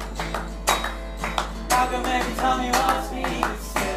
tell me